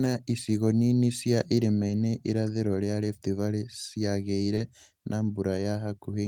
na icigo nini cia irima-ini irathĩro rĩa Rift Valley ciagĩire na mbura ya hakuhĩ